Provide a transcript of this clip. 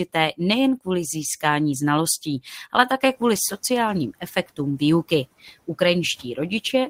nejen kvůli získání znalostí, ale také kvůli sociálním efektům výuky. Ukrajinští rodiče